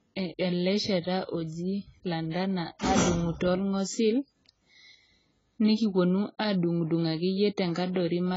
e ele shata loji lantana adung'u tolng'osil nikikuonu adung'udung akeyie tenkadori